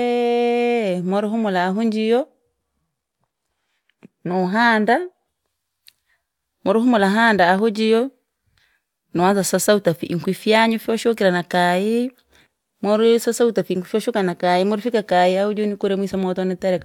mwisee! Mweruhumula hu njiyo, nuhanda, mweruhumula handa ahu jiyo, noanza sasawuta fiinkwi fyanyu fyoshukira nakayi, mweruta sasa fyoshukira nakay fyoshukura nakaya ahu jiyo nikolo mwise moto nitereke